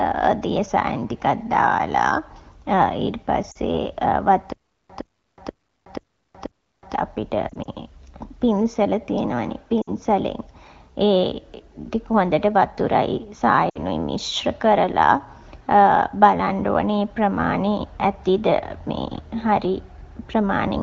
දිය සායම් ටිකක් දාලා ඊට පස්සේ වතුර අපිට පින්සල තියනවා නේ පින්සලෙන් ඒ ටික හොඳට වතුරයි සායනුයි මිශ්‍ර කරලා බලන්ඩ ඕනෙ ඒ ප්‍රමාණෙ ඇතිද හරි ප්‍රමාණෙන්